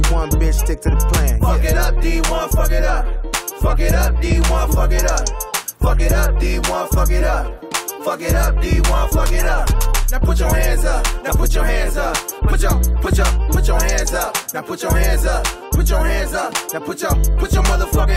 D1, bitch, stick to the plan. Fuck yeah. it up, D1, fuck it up. Fuck it up, D1, fuck it up. Fuck it up, D1, fuck it up. Fuck it up, D1, fuck it up. Now put your hands up, now put your hands up. Put your, put your, put your hands up. Now put your hands up, put your hands up. Now put your, put your motherfucking